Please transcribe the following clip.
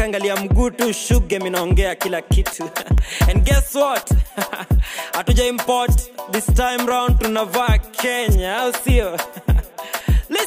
ukaangalia mguu tu shuge minaongea kila kitu and guess what hatuja import this time round tunavaa kenya au sio